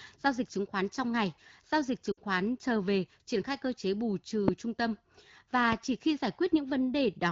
giao dịch chứng khoán trong ngày, giao dịch chứng khoán trở về, triển khai cơ chế bù trừ trung tâm. Và chỉ khi giải quyết những vấn đề đó